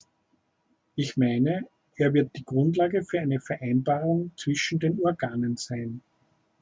Ich meine, er wird die Grundlage für eine Vereinbarung zwischen den Organen sein.